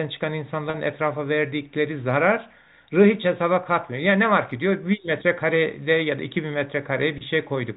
çıkan insanların etrafa verdikleri zararı hiç hesaba katmıyor. Yani ne var ki diyor 1000 metrekarede ya da 2000 metrekareye bir şey koyduk